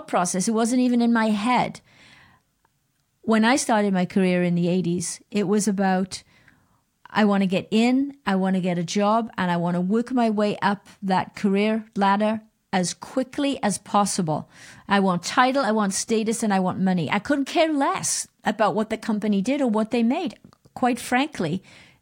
process. It wasn't even in my head. When I started my career in the 80s, it was about I want to get in, I want to get a job, and I want to work my way up that career ladder as quickly as possible. I want title, I want status, and I want money. I couldn't care less about what the company did or what they made, quite frankly.